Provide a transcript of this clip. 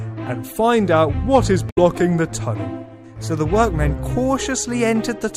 and find out what is blocking the tunnel. So the workmen cautiously entered the